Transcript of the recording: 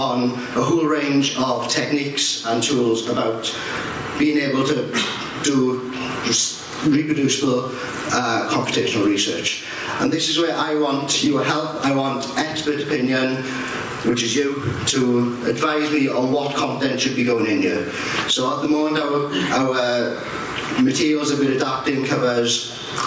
on a whole range of techniques and tools about being able to do reproducible uh, computational research. And this is where I want your help, I want expert opinion, which is you, to advise me on what content should be going in here. So at the moment, our, our uh, materials have been adapting covers